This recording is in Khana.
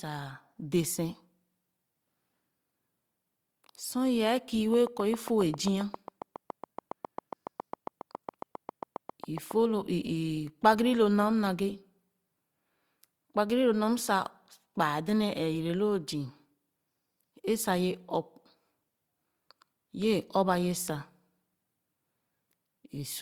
sa dè sen sor ye kii ue kɔ i fo ah zia fo lo i kpagani lo nam naghe kpagari lo nam sa kpaa dèdèn ɛɛ yere loo zii é sa ye ɔp ye ɔp ye sa i’su